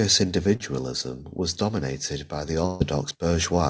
individualism was dominated by the orthodox bourgeois